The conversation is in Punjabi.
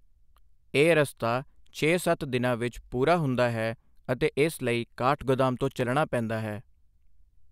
ਇਹ ਰਸਤਾ ਛੇ ਸੱਤ ਦਿਨਾਂ ਵਿੱਚ ਪੂਰਾ ਹੁੰਦਾ ਹੈ ਅਤੇ ਇਸ ਲਈ ਕਾਠਗੋਦਾਮ ਤੋਂ ਚਲਣਾ ਪੈਂਦਾ ਹੈ।